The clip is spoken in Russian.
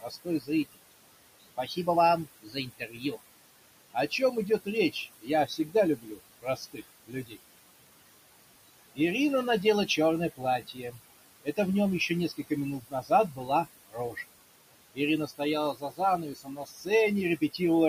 простой зритель. Спасибо вам за интервью. О чем идет речь? Я всегда люблю простых людей. Ирина надела черное платье. Это в нем еще несколько минут назад была рожа. Ирина стояла за занавесом на сцене и репетировала